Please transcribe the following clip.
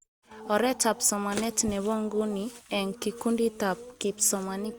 Oretab somanet nebo nguni eng kikunditab kipsomanink